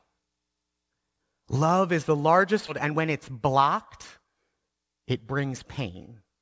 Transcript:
Love is the largest world, and when it's blocked, it brings pain.